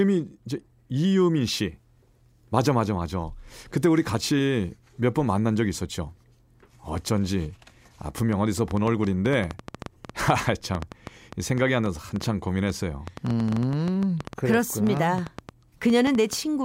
이름이 이제 이유민 씨. 맞아, 맞아, 맞아. 그때 우리 같이 몇 번 만난 적 있었죠. 어쩐지, 아, 분명 어디서 본 얼굴인데, 하 참. 생각이 안 나서 한참 고민했어요. 음, 그랬구나. 그렇습니다. 그녀는 내 친구의